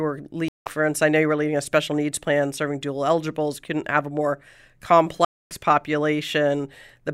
were leading, for instance, I know you were leading a special needs plan serving dual eligibles, couldn't have a more complex population. The